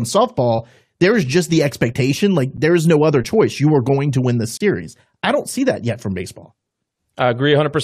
softball, there is just the expectation, like there is no other choice. You are going to win the series. I don't see that yet from baseball. I agree 100%.